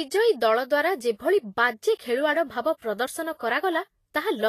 ବିଜୟୀ ଦଳ ଦ୍ୱାରା ଯେଭଳି ବାଜେ ଖେଳୁଆଡ଼ ଭାବ ପ୍ରଦର୍ଶନ କରାଗଲା ତାହା